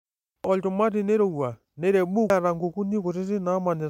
olchumati neirowua neirebuk neata nkukuni kutiti naamanita